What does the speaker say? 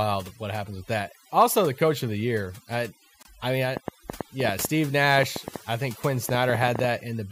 wild what happens with that. Also, the coach of the year. I, I mean, I, yeah, Steve Nash. I think Quin Snyder had that in the